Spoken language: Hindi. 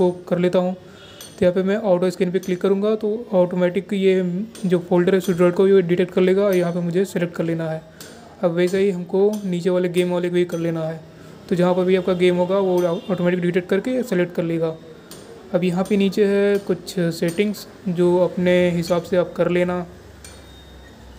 को कर लेता हूँ तो यहाँ पे मैं ऑटो स्क्रीन पे क्लिक करूँगा तो ऑटोमेटिक ये जो फोल्डर है स्विच डॉट को ये डिटेक्ट कर लेगा और यहाँ पर मुझे सेलेक्ट कर लेना है अब वैसे ही हमको नीचे वाले गेम वाले को भी कर लेना है तो जहाँ पर भी आपका गेम होगा वो ऑटोमेटिक डिटेक्ट करके सेलेक्ट कर लेगा अब यहाँ पे नीचे है कुछ सेटिंग्स जो अपने हिसाब से आप कर लेना